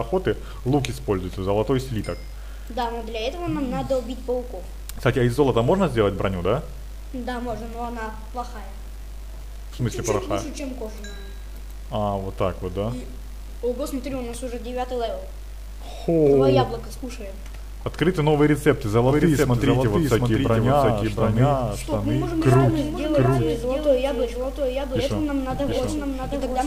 охоты лук используется, золотой слиток. Да, но для этого нам надо убить пауков. Кстати, а из золота можно сделать броню, да? Да, можно, но она плохая. В смысле Чуть-чуть плохая? Лучше, чем кожаная. А, вот так вот, да? И... Ого, смотри, у нас уже девятый левел. Хо. Два яблока скушаем. Открыты новые рецепты, золотые, смотрите, вот всякие броня, штаны. Стоп, мы можем Круть. реально сделать э, золотое яблочко. И Для нам надо 8. И тогда